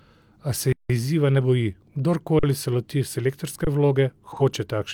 A se izziva ne boji: 'Kdorkoli se loti selektorske vloge, hoče takšne